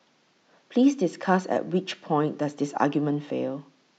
please discuss at which point does this argument fail